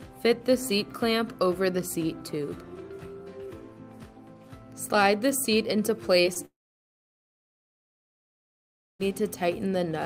Fit the seat clamp over the seat tube. Slide the seat into place need to tighten the nut